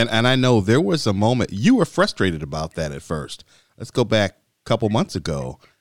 And and I know there was a moment you were frustrated about that at first. Let's go back a couple months ago.